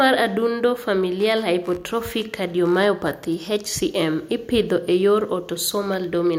mar adundo (Familial hypertrophic cardiomyopathy) (HCM) ipidho e yor autosomal